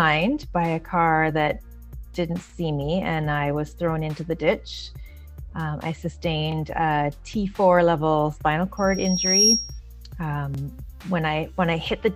behind by a car that didn't see me and I was thrown into the ditch. Um, I sustained a T4 level spinal cord injury. Um, when I when I hit the